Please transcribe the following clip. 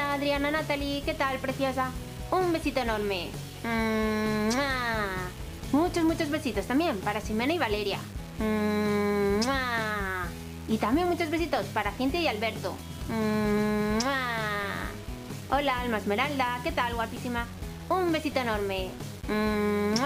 Adriana Natalie, ¿qué tal preciosa? Un besito enorme. Mm, ah. Muchos, muchos besitos también para Ximena y Valeria. Mm, ah. Y también muchos besitos para Cintia y Alberto. Hola Alma Esmeralda, ¿qué tal guapísima? Un besito enorme.